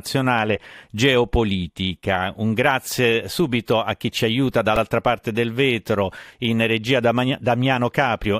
internazionale, geopolitica. Un grazie subito a chi ci aiuta dall'altra parte del vetro, in regia Damiano Caprio,